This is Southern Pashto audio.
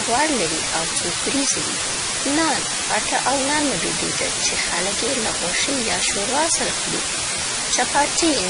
غوړ لري او څو پوړیزه وي. نان غټه او نرمه ډوډۍ ده چې خلک یې له غوښې یا شوروا سره خوري. چپاتي